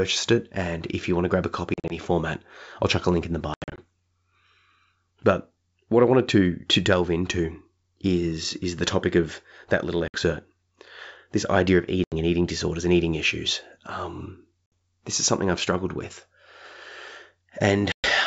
purchased it. And if you want to grab a copy in any format, I'll chuck a link in the bio. But what I wanted to to delve into is is the topic of that little excerpt. This idea of eating and eating disorders and eating issues. Um, this is something I've struggled with and,